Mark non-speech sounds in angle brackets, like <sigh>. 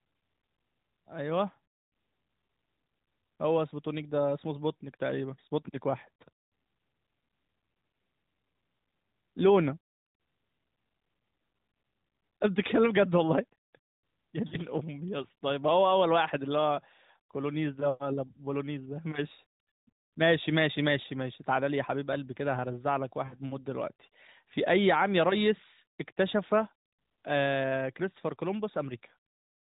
ايوه هو سبوتونيك ده اسمه سبوتنيك تقريبا سبوتنيك واحد لونا أنت بتتكلم جد والله <laughs> يا دين امي يا اسطى يبقى هو اول واحد اللي هو كولونيز ده ولا بولونيز ده ماشي ماشي ماشي ماشي ماشي تعالى لي يا حبيب قلبي كده هرزع لك واحد موت دلوقتي في اي عام يا ريس اكتشف آه كريستوفر كولومبوس امريكا